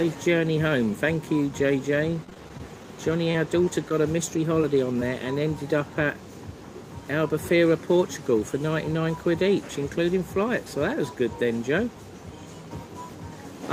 journey home. Thank you, JJ. Johnny, our daughter got a mystery holiday on there and ended up at Albufeira, Portugal for 99 quid each, including flight. So that was good then, Joe. I